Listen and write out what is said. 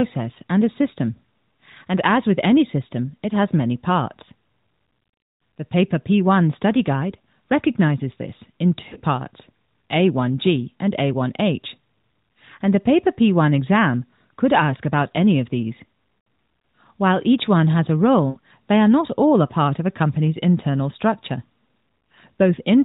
process and a system, and as with any system, it has many parts. The paper P1 study guide recognizes this in two parts, A1G and A1H, and the paper P1 exam could ask about any of these. While each one has a role, they are not all a part of a company's internal structure both